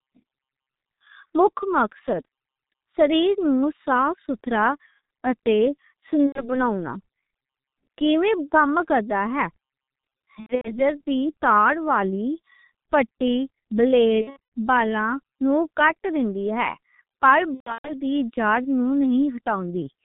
مکھ مقصد، شریر نوں صاف ستھرا اتے سندر بناؤݨ بارے کم کردا ہے۔ ریزر دی سٹرپ والی پٹی، بلیڈ، والاں نوں کٹ دیندی ہے، پر وال دی جڑ نوں نہیں ہٹاؤندی۔